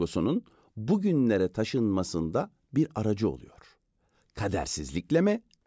argosunun bugünlere taşınmasında bir aracı oluyor. Kadersizlikleme